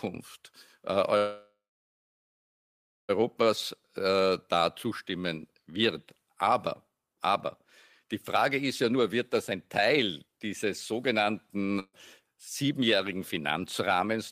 Zukunft äh, Europas, äh, da zustimmen wird. Aber, aber, die Frage ist ja nur, wird das ein Teil dieses sogenannten äh, siebenjährigen Finanzrahmens